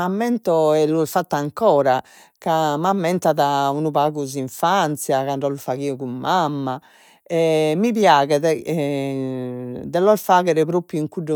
m'ammento e los fatto ancora ca m'ammentat unu pagu s'infanzia cando los faghio cun mamma, e mi piaghet e de los fagher propriu in cuddu